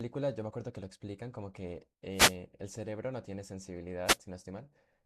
película yo me acuerdo que lo explican como que eh, el cerebro no tiene sensibilidad, si no estoy mal,